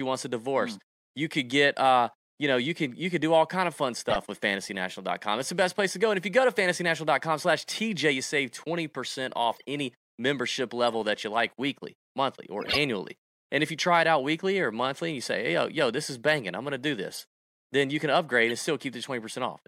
wants a divorce. Mm. You could get uh you know you could you could do all kind of fun stuff with fantasynational.com. It's the best place to go. And if you go to fantasynational.com/tj, you save 20% off any membership level that you like weekly, monthly, or annually. And if you try it out weekly or monthly and you say, hey, yo, yo, this is banging, I'm going to do this then you can upgrade and still keep the 20% off.